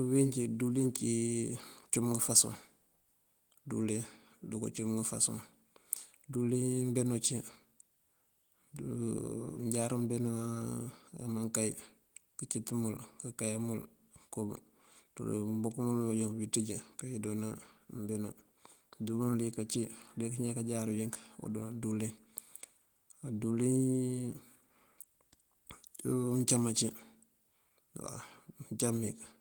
bëwínjí díwëlin acum ngëfasoŋ. Díwëlin doko acum ngëfasoŋ díwëlin mbeno cí. Mënjár unk mbeno amankay këncëţ mël këkay mël mëmbuk mël mun bunjábun kënţíji keendoona mbeno. Á díwëlin uliyëk ací uliyëk uwí já kajar wink kandoona díwëlin. Á díwëlin mëncam ací waw, mëncam mí,